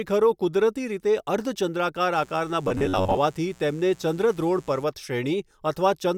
શિખરો કુદરતી રીતે અર્ધચંદ્રાકાર આકારના બનેલા હોવાથી તેમને ચંદ્રદ્રોણ પર્વત શ્રેણી અથવા